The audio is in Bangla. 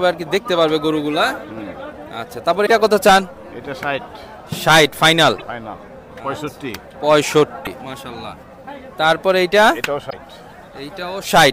সবাই আর কি দেখতে পারবে গরুগুলা আচ্ছা তারপরে এটা কত চান এটা 60 60 ফাইনাল ফাইনাল 65 65 মাশাআল্লাহ তারপরে এটা এটাও 60 এইটাও 60